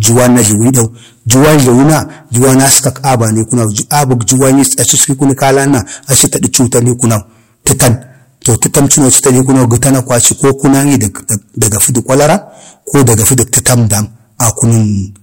juwan a jlee au juwan jlawa na jlawa yauman askan anan ii kunau, abəg juwan yi aci ətfii kuna kalana aci tada cutan ii kunau, aci tada tatan to tətəmcəno aci tadii liinou gətana kwaci ko kunanyi da dagafədə kwalaran, ko da gafa dək tətan bam akunən